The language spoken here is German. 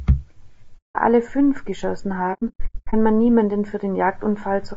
alle fünf geschossen haben, kann man niemanden für den Jagdunfall zur